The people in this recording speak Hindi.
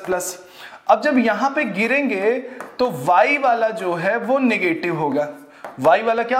प्लस अब जब यहां पे गिरेंगे तो y वाला जो है वो निगेटिव होगा वाई वाला क्या